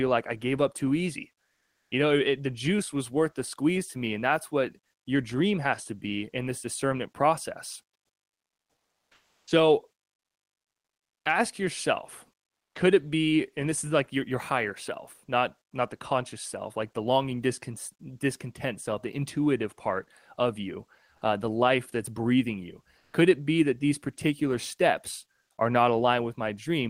like, I gave up too easy. You know, it, the juice was worth the squeeze to me. And that's what your dream has to be in this discernment process. So ask yourself, could it be, and this is like your, your higher self, not not the conscious self, like the longing discon- discontent self, the intuitive part of you, uh, the life that's breathing you. Could it be that these particular steps are not aligned with my dream,